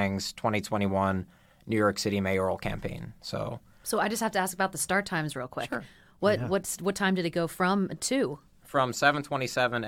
Yang's 2021 New York City mayoral campaign. So, so I just have to ask about the start times real quick. Sure. What, yeah. what's, what time did it go from to? From 7.27